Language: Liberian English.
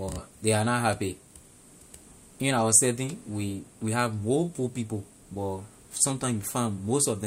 ley are na happy. In our setting we have more poor people but sometime you find most of